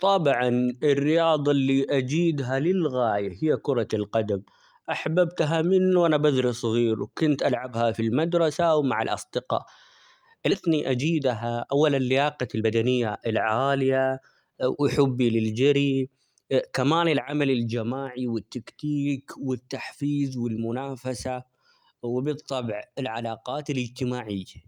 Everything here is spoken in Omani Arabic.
طبعًا الرياضة اللي أجيدها للغاية هي كرة القدم ،أحببتها من وأنا بذر صغير ،وكنت ألعبها في المدرسة ،ومع الأصدقاء ، خلتني أجيدها ،أولًا لياقتي البدنية العالية، وحبي للجري كمان العمل الجماعي والتكتيك ،والتحفيز ، والمنافسة ،وبالطبع العلاقات الإجتماعية.